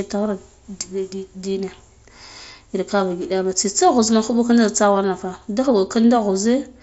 slata ghire diga dik ndina wara irka tsitsa ghuzna khubu kinde tsaghwanefa da khuɓo kinda ghuze